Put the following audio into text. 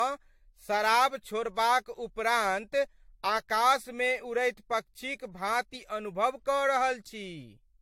शराब छोड़बाक उपरान्त आकाशमे उड़ैत पक्षीक भाँति अनुभव कऽ रहल छी।